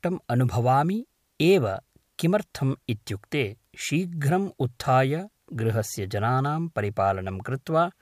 अनुभवामि एव किमर्थम् इत्युक्ते शीघ्रम् उत्थाय गृहस्य जनानां परिपालनं कृत्वा